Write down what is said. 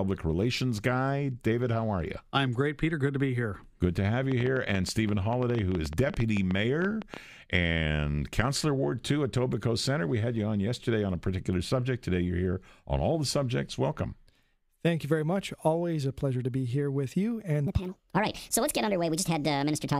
public relations guy. David, how are you? I'm great, Peter. Good to be here. Good to have you here. And Stephen Holyday, who is deputy mayor and councillor Ward Two, Etobicoke Centre. We had you on yesterday on a particular subject. Today you're here on all the subjects. Welcome. Thank you very much. Always a pleasure to be here with you and the panel. All right, so let's get underway. We just had uh, Minister Todd